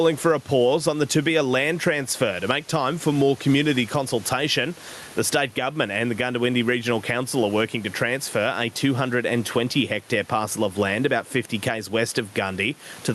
calling for a pause on the Toobeah land transfer to make time for more community consultation. The state government and the Goondiwindi Regional Council are working to transfer a 220 hectare parcel of land about 50 k's west of Gundy to